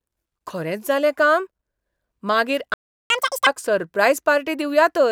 खरेंच जालें काम? मागीर आमच्या इश्टाक सररप्रायज पार्टी दिवया तर.